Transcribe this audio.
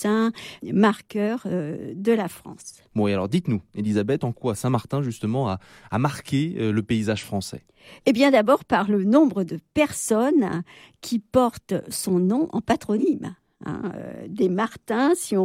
saint marqueur de la France. Bon, et alors dites-nous, Elisabeth, en quoi Saint-Martin justement a, marqué euh, le paysage français Eh bien d'abord par le nombre de personnes qui portent son nom en patronyme. Hein, euh, des Martins, si on